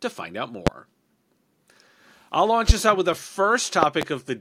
to find out more. I'll launch us out with the first topic of the